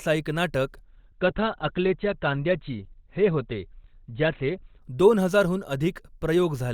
नाटक 'कथा अकलेच्या कांद्या'ची हे होते, ज्याचे दोन हजारहून अधिक प्रयोग झाले.